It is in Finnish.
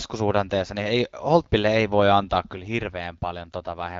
laskusuhdanteessa, niin ei, Holtpille ei voi antaa kyllä hirveän paljon tota